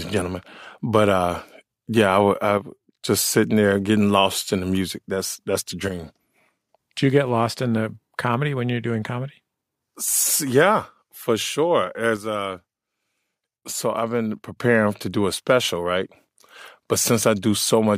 and gentlemen. But uh, yeah, I would, just sitting there getting lost in the music. That's that's the dream. Do you get lost in the comedy when you're doing comedy? Yeah, for sure. As uh, so I've been preparing to do a special, right? But since I do so much